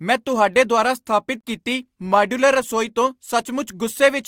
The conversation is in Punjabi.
ਮੈਂ ਤੁਹਾਡੇ ਦੁਆਰਾ ਸਥਾਪਿਤ ਕੀਤੀ ਮਾਡਯੂਲਰ ਰਸੋਈ ਤੋਂ ਸੱਚਮੁੱਚ ਗੁੱਸੇ ਵਿੱਚ